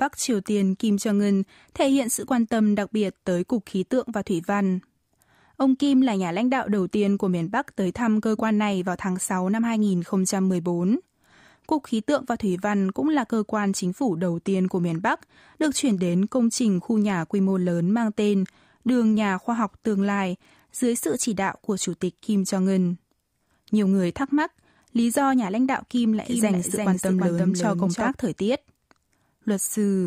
Bắc Triều Tiên Kim Jong-un thể hiện sự quan tâm đặc biệt tới Cục Khí tượng và Thủy văn. Ông Kim là nhà lãnh đạo đầu tiên của miền Bắc tới thăm cơ quan này vào tháng 6 năm 2014. Cục Khí tượng và Thủy văn cũng là cơ quan chính phủ đầu tiên của miền Bắc được chuyển đến công trình khu nhà quy mô lớn mang tên Đường Nhà Khoa học Tương lai dưới sự chỉ đạo của Chủ tịch Kim Jong-un. Nhiều người thắc mắc lý do nhà lãnh đạo Kim lại dành sự quan tâm lớn cho công tác thời tiết. Luật sư